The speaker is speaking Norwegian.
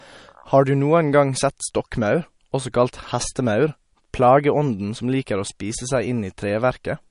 Har du noen gang sett stokkmaur, også kalt hestemaur, plageånden som liker å spise seg inn i treverket?